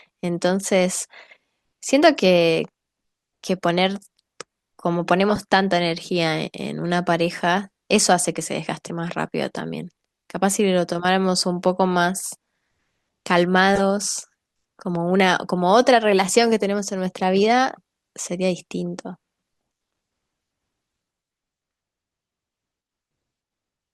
Entonces, siento que, que poner como ponemos tanta energía en, en una pareja, eso hace que se desgaste más rápido también. Capaz si lo tomáramos un poco más calmados, como una, como otra relación que tenemos en nuestra vida, sería distinto.